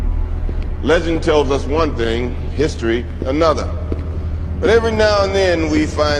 Legend tells us one thing, history another. But every now and then we find